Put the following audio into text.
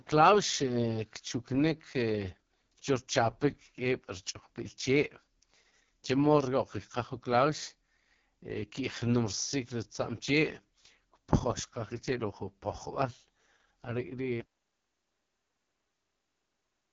klaux e kchuknik e chu rchapik k'eeb' rch'oqpi'l chee chemo ryo'qerqaj jun klaux ki'jnumrsik ri rtza'm chee pjoxqaj k'chi'ruk'jun kpoxqaj k'chi'ruk'ju pojb'al are'k'ri'kchuknik pojmoj